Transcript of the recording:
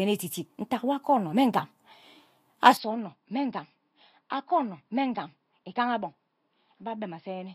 edit ntak nwa ka onno mme ngam ase onno mme ngam oke onno mme ngam igaha gbo abe abenna asai nne